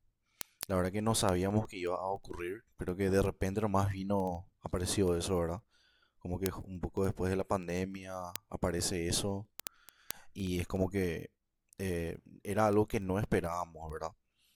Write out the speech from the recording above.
la verdad que no sabíamos que iba a ocurrir. Creo que de repente nomás vino, apareció eso, ¿verdad? Como que un poco después de la pandemia aparece eso. Y es como que eh, era algo que no esperábamos, ¿verdad?